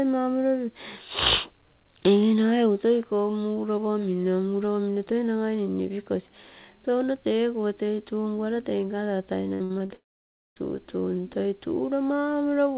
mau, nege nagai toi ikou muropomino. Muropomino ikou ninnipikosi nege tou tekuo, tei tunnguara tei nonma nka tatai tutumm toi turo mau maliro